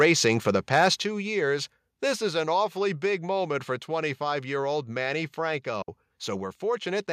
racing for the past two years, this is an awfully big moment for 25 year old Manny Franco. So we're fortunate that